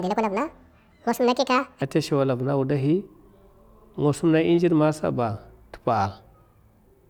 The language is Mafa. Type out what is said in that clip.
de lukola a vina nga simna kekka ata sawla arina nga simna wudahi engine masaba t’ppa